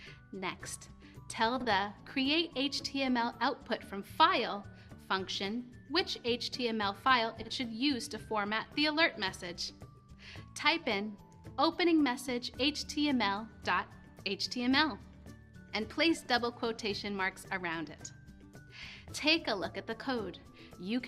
next. Tell the create HTML output from file function which HTML file it should use to format the alert message. Type in opening message html.html and place double quotation marks around it. Take a look at the code. You